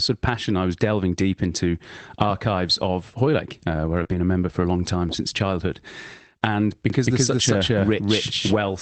sort of passion. I was delving deep into archives of Hoylake, uh, where I've been a member for a long time since childhood. And because there's such a rich wealth